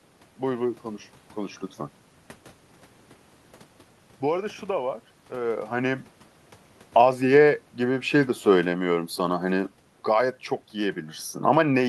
buyur buyur konuş konuş lütfen. Bu arada şu da var. e, hani az ye gibi bir şey de söylemiyorum sana. Hani gayet çok yiyebilirsin ama ne